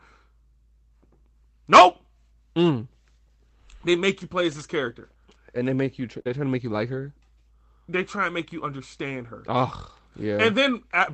nope. Mm. They make you play as this character, and they make you. they try to make you like her. They try and make you understand her. Oh, yeah. And then at,